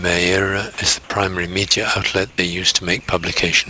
Meira is the primary media outlet they use to make publications.